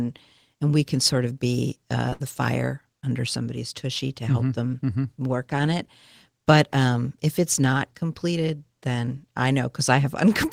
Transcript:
and and we can sort of be uh, the fire under somebody's tushy to help mm-hmm, them mm-hmm. work on it. But um, if it's not completed, then I know because I have uncompleted